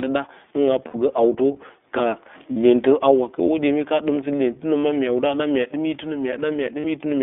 ɗa in a purgə ha tə ka iyentə a wake hwode mye ka dɨn nzɨ iyentɨnə gban mya wuda'a ɗa mya dɨm itinə mya wude ɗa mya dɨm itinə